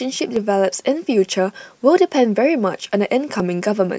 develops in future will depend very much on the incoming government